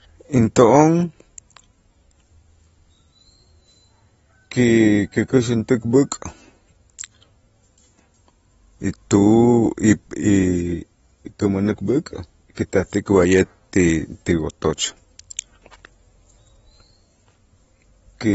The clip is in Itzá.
Into'on ki- kikäxäntik b'äk' y tu y- y tumänak b'äk' kitasik wa'ye' ti- ti wotoch